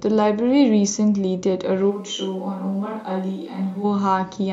The Library recently did A roadshow on Omar Ali and Ho Hak